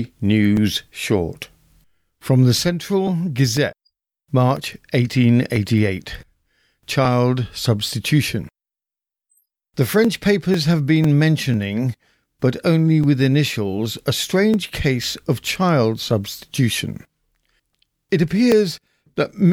News Short From the Central Gazette, March 1888 Child Substitution. The French papers have been mentioning, but only with initials, a strange case of child substitution. It appears that